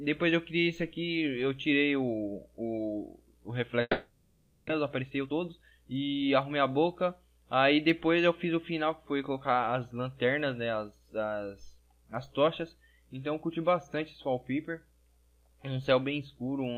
depois eu criei esse aqui, eu tirei o, o, o Reflection apareceu todos, e arrumei a boca. Aí depois eu fiz o final, que foi colocar as lanternas, né, as, as, as tochas. Então eu curti bastante esse wallpaper. Um céu bem escuro, uma